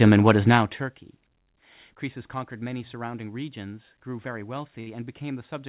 in what is now Turkey. Croesus conquered many surrounding regions, grew very wealthy, and became the subject